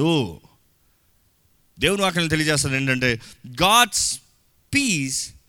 దేవుని వాక్యం తెలియజేస్తాడు ఏంటంటే గాడ్స్ పీస్